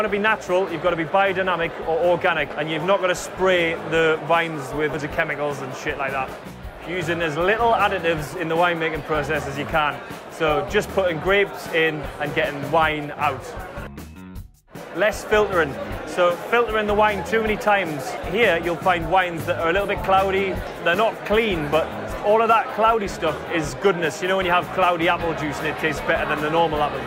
to be natural, you've got to be biodynamic or organic, and you've not got to spray the vines with loads of chemicals and shit like that. Using as little additives in the winemaking process as you can. So just putting grapes in and getting wine out less filtering. So filtering the wine too many times. Here you'll find wines that are a little bit cloudy. They're not clean, but all of that cloudy stuff is goodness. You know when you have cloudy apple juice and it tastes better than the normal apple